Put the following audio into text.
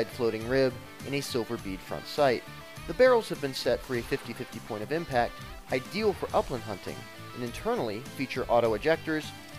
floating rib, and a silver bead front sight. The barrels have been set for a 50-50 point of impact, ideal for upland hunting, and internally feature auto ejectors